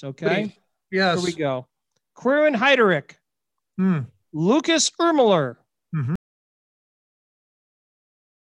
okay? Please. Yes. Here we go. Quirin Herterich, mm. Lucas Irmler, mm-hmm.